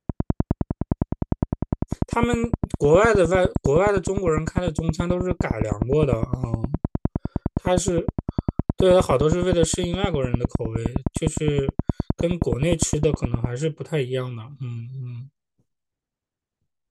他们国外的外国外的中国人开的中餐都是改良过的，嗯，它是对，好多是为了适应外国人的口味，就是跟国内吃的可能还是不太一样的，嗯嗯。